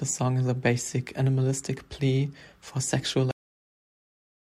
the song is a basic, animalistic plea for sexual